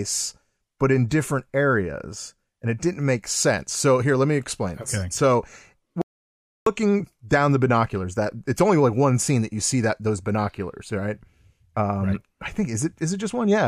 but in different areas. And it didn't make sense. So here, let me explain. This. Okay. So w- looking down the binoculars, that it's only like one scene that you see that those binoculars, right? Um, right. I think is it is it just one? Yeah,